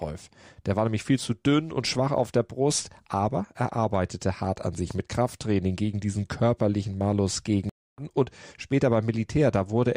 Kreuf. Der war nämlich viel zu dünn und schwach auf der Brust, aber er arbeitete hart an sich mit Krafttraining gegen diesen körperlichen Malus gegen und später beim Militär, da wurde